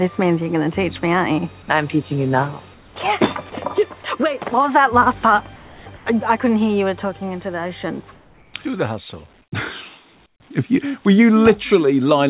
this means you're going to teach me, aren't you? I'm teaching you now. Yes! Wait, what was that last part? I, I couldn't hear you were talking into the ocean. Do the hustle. if you were you literally lining